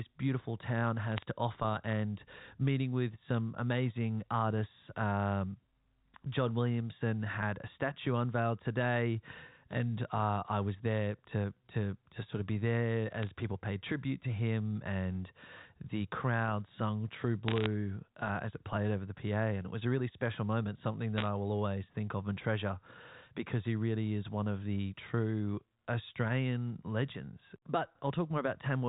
this beautiful town has to offer and meeting with some amazing artists. Um, John Williamson had a statue unveiled today, and uh, I was there to to to sort of be there as people paid tribute to him, and the crowd sung "True Blue" uh, as it played over the PA, and it was a really special moment, something that I will always think of and treasure, because he really is one of the true Australian legends. But I'll talk more about Tamworth